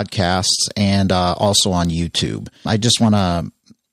Podcasts, and uh, also on YouTube. I just want to